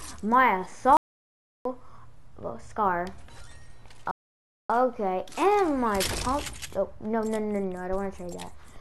my assault well, scar. Okay, and my pump. Oh no, no, no, no! I don't want to trade that.